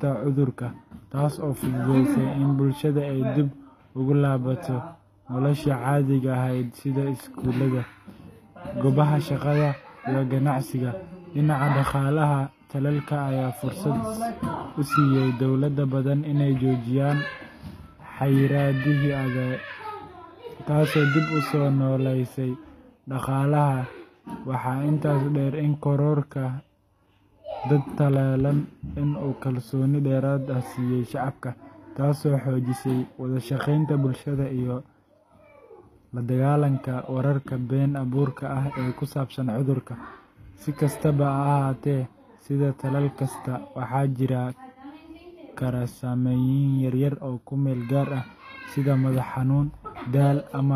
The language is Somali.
cudurka, taas oo fududeysay in bulshada ay dib ugu laabato noloshii caadiga ahayd sida iskuulada, goobaha shaqada, iyo ganacsiga. Dhinaca dhaqaalaha, tallalka ayaa fursad u siiyay dowlado badan inay joojiyaan xayiraadihii adag, taasoo dib u soo noolaysay dhaqaalaha. Waxaa intaas dheer in kororka dad tallaalan uu kalsooni dheeraad ah siiyay shacabka, taasoo xoojisay wada-shaqeynta bulshada iyo la dagaallanka wararka been abuurka ah ee ku saabsan cudurka. Si kastaba ha ahaatee, sida tallaal kasta, waxaa jiri kara saameynoyin yar yar oo ku meel gaar ah sida madax xanuun, daal ama